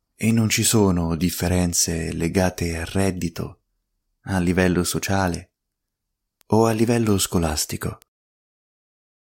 E non ci sono differenze legate al reddito, a livello sociale o a livello scolastico.